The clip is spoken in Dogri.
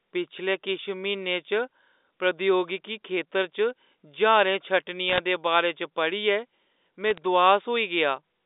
पिछले किश म्हीनें च प्रौद्योगिकी खेतर च ज्हारें छंटनियें दे बारे च पढ़ियै में दुआस होई गेआ।